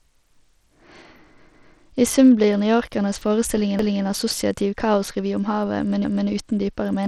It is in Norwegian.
I sum blir newyorkernes forestilling en assosiativ kaosrevy om havet, men uten dypere